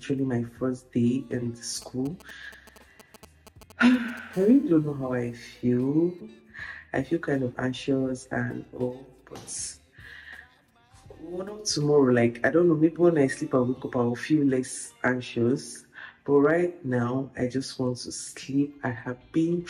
literally my first day in the school. I really don't know how I feel. I feel kind of anxious and all, oh, but one or tomorrow, like I don't know, maybe when I sleep I wake up, I'll feel less anxious. But right now, I just want to sleep. I have been